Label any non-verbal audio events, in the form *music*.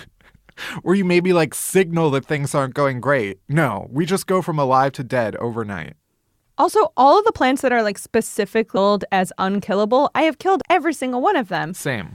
*laughs* where you maybe like signal that things aren't going great. No, we just go from alive to dead overnight. Also, all of the plants that are like specifically billed as unkillable, I have killed every single one of them. Same.